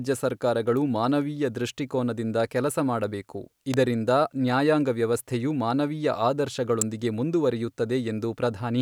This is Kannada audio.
ರಾಜ್ಯ ಸರ್ಕಾರಗಳು ಮಾನವೀಯ ದೃಷ್ಟಿಕೋನದಿಂದ ಕೆಲಸ ಮಾಡಬೇಕು, ಇದರಿಂದ ನ್ಯಾಯಾಂಗ ವ್ಯವಸ್ಥೆಯು ಮಾನವೀಯ ಆದರ್ಶಗಳೊಂದಿಗೆ ಮುಂದುವರಿಯುತ್ತದೆ ಎಂದು ಪ್ರಧಾನಿ